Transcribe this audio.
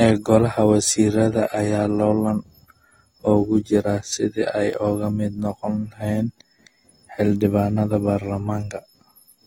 ee Golaha Wasiirada ayaa loolan ugu jira sidii ay uga mid noqon lahaayeen Xildhibaanada Baarlamaanka.